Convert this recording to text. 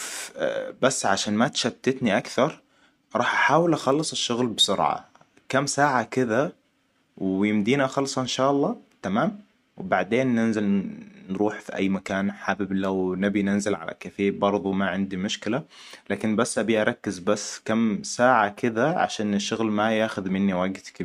بس عشان ما تشتتني اكثر. راح احاول اخلص الشغل بسرعة. كم ساعة كذا ويمديني اخلصه ان شاء الله. تمام. وبعدين ننزل نروح في أي مكان حابب لو نبي ننزل على الكافيه برضو ما عندي مشكلة. ل كن بس أبي أركز بس كم ساعة كده عشان الشغل ما ياخذ مني وقت